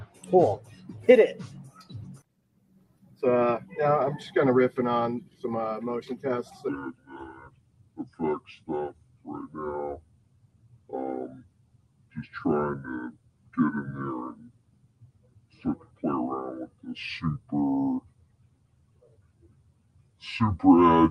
Cool. Hit it. So uh, yeah, I'm just kind of riffing on some uh, motion tests and uh, effect stuff right now. Um, just trying to get in there and start to play around with the super, super agile,